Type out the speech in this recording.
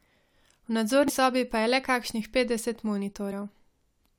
V nadzorni sobi pa je le kakšnih petdeset monitorjev.